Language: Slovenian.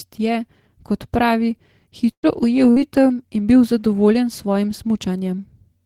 je, kot pravi, hitro ujel ritem in bil zadovoljen s svojim smučanjem.